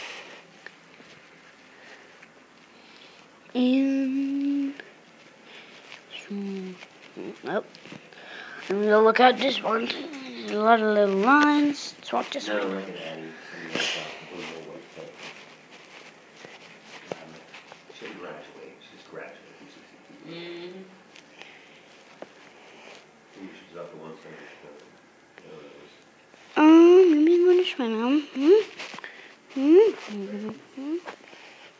And so, hmm, oh, I'm gonna look at this one a lot of little lines. Let's watch this one. way. Um, maybe I'm gonna mom. Hmm? Hmm?